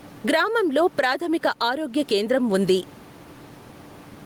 గ్రామంలో ప్రాధమిక ఆరోగ్య కేంద్రం ఉంది.